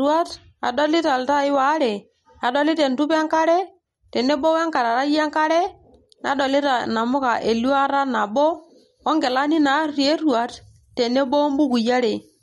eruat, kadolita iltai waare ,adolita entupa enkare tenebo wo enkararai enkare nadolita inamuka eluata nabo onkilani natii eruat tenebo ombukui are.